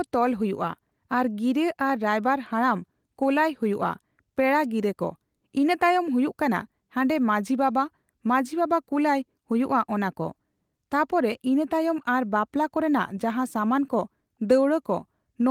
ᱛᱚᱞ ᱦᱩᱭᱩᱜᱼᱟ᱾ ᱟᱨ ᱜᱤᱨᱟᱹ ᱟᱨᱚ ᱨᱟᱭᱵᱟᱨ ᱦᱟᱲᱟᱢ ᱠᱳᱞᱟᱭ ᱦᱩᱭᱩᱜᱼᱟ ᱯᱮᱲᱟ ᱜᱤᱨᱟᱹ ᱠᱚ᱾ ᱤᱱᱟᱹᱛᱟᱭᱚᱢ ᱦᱩᱭᱩᱜ ᱠᱟᱱᱟ ᱦᱟᱸᱰᱮ ᱢᱟᱡᱷᱤ ᱵᱟᱵᱟ, ᱢᱟᱡᱷᱤ ᱵᱟᱵᱟ ᱠᱩᱞᱟᱭ ᱦᱩᱭᱩᱜᱼᱟ ᱚᱱᱟ ᱠᱚ᱿ ᱛᱟᱯᱚᱨᱮ ᱤᱱᱟᱹᱛᱟᱭᱚᱢ ᱟᱨ ᱵᱟᱯᱞᱟ ᱠᱚᱨᱮᱱᱟᱜ ᱡᱟᱦᱟᱸ ᱥᱟᱢᱟᱱ ᱠᱚ ᱫᱟᱹᱣᱲᱟᱹ ᱠᱚ